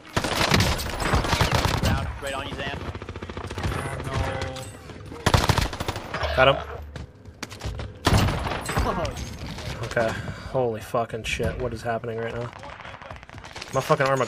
right on you, Got him. Oh. Okay. Holy fucking shit. What is happening right now? My fucking